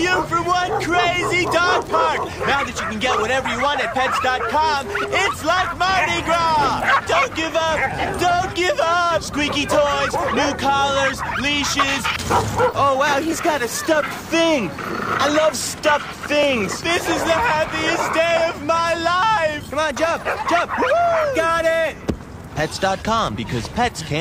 you from one crazy dog park. Now that you can get whatever you want at pets.com, it's like Mardi Gras. Don't give up. Don't give up. Squeaky toys, new collars, leashes. Oh, wow, he's got a stuffed thing. I love stuffed things. This is the happiest day of my life. Come on, jump, jump. Woo! Got it. Pets.com because pets can't